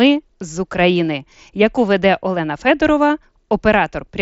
Ми з України, яку веде Олена Федорова, оператор